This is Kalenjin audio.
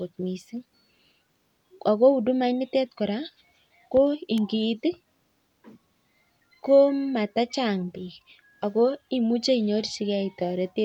missing',Ako huduma initet ko ingiit ih ko mata Chang bik Ako imuche inyorchikee taretet